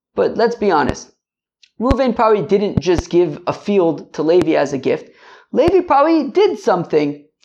But let's be honest. Ruvain probably didn't just give a field to Levi as a gift. Levi probably did something